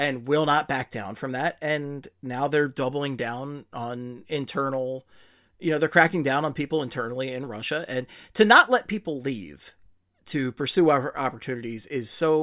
and will not back down from that. And now they're doubling down on internal, you know, they're cracking down on people internally in Russia. And to not let people leave to pursue our opportunities is so